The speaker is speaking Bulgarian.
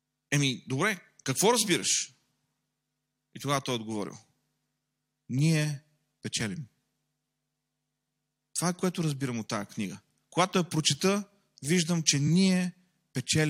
Еми, добре, какво разбираш? И тогава той е отговорил. Ние печелим. Това е което разбирам от тази книга. Когато я прочета, виждам, че ние печелим.